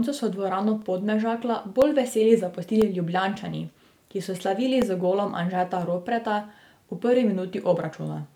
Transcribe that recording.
so dvorano Podmežakla bolj veseli zapustili Ljubljančani, ki so slavili z golom Anžeta Ropreta v prvi minuti obračuna.